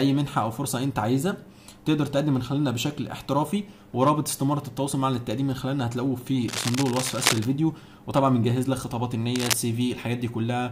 لاي منحه او فرصه انت عايزها تقدر تقدم من خلالنا بشكل احترافي ورابط استماره التواصل معنا للتقديم من خلالنا هتلاقوه في صندوق الوصف اسفل الفيديو وطبعا بنجهز لك خطابات النيه سي في الحاجات دي كلها